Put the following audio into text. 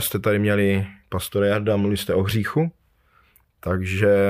jste tady měli pastora Jarda, mluvili jste o hříchu, takže